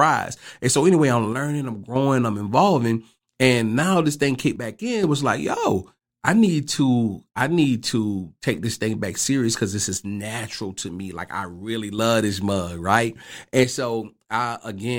fries. And so anyway, I'm learning, I'm growing, I'm evolving. And now this thing kicked back in was like, yo, I need to I need to take this thing back serious because this is natural to me. Like I really love this mug, right? And so I again